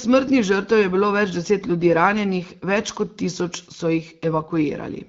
smrtnih žrtev je bilo več deset ljudi ranjenih, več kot tisoč so jih evakuirali.